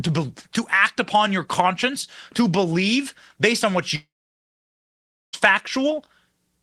to be- to act upon your conscience, to believe based on what factual.